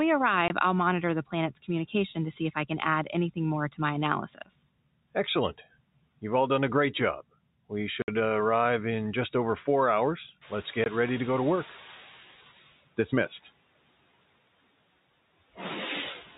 we arrive, I'll monitor the planet's communication to see if I can add anything more to my analysis. Excellent. You've all done a great job. We should uh, arrive in just over four hours. Let's get ready to go to work. Dismissed.